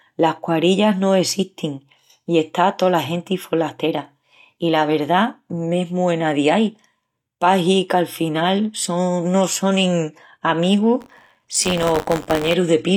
las quarillas no essestin i está tola genti folastera. I la verdá, mesmu enas ciais, pahi qu'afinal no sonin amigus sino compañerus de